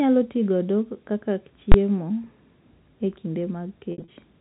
inyalo ti godo kaka chiemo e kinde mag kech